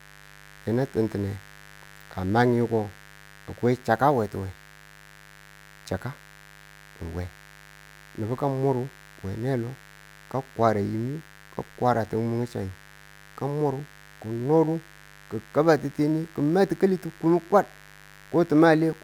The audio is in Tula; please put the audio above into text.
yinu ti̱ntine ka ng ma yiko a kwai chak we tuwe nubu chaka we nubu ka muru we ne lo ka kwara yimuyu ka kwara ti muchammu ka muru ki̱ nodu ki̱ kabati teniyu ki̱ ma ti̱kalitu kumu kwad ko ti ma wule ko